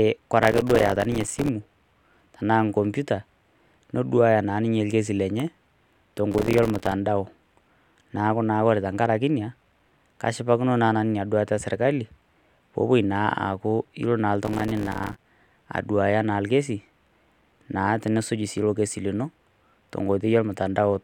ake etaa ninye esimu tenaa kompita neduaya naa ninye orkesi lenye tenkoitoi ormutandao neeku ore tenkaraki kashipakino ena oitoi esirkali nilo aduaya orkesi lino tenkoitoi ormutandao tewueji